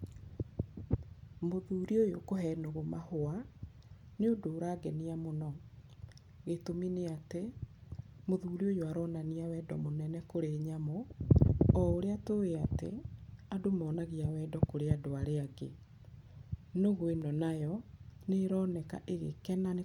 Mũthuri ũyũ kũhe nũgũ mahũa nĩ ũndũ ũrangenĩa mũno, gĩtũmi nĩati, mũthuri ũyũ aronania wendo mũnene kũrĩ nyamũ, oũrĩa tũĩ atĩ, andũ monagia wendo kũrĩ andũ arĩa angĩ. Nũgũ ĩno nayo nĩĩroneka ĩgĩkena nĩ